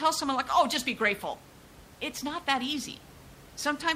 tell someone like, oh, just be grateful, it's not that easy. Sometimes